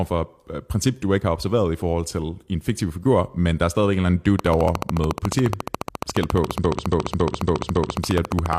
for øh, princip, du ikke har observeret i forhold til en fiktiv figur, men der er stadigvæk en eller anden dude derovre med politiskilt på, som siger, at du